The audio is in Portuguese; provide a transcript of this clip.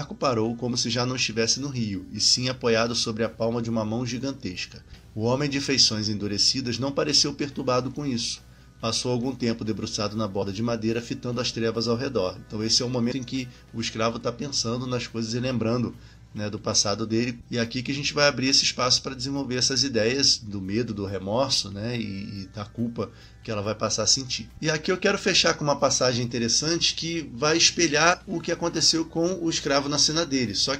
parou como se já não estivesse no rio, e sim apoiado sobre a palma de uma mão gigantesca. O homem de feições endurecidas não pareceu perturbado com isso. Passou algum tempo debruçado na borda de madeira, fitando as trevas ao redor. Então, esse é o momento em que o escravo está pensando nas coisas e lembrando né, do passado dele. E é aqui que a gente vai abrir esse espaço para desenvolver essas ideias do medo, do remorso né, e, e, da culpa que ela vai passar a sentir. E aqui eu quero fechar com uma passagem interessante que vai espelhar o que aconteceu com o escravo na cena dele. Só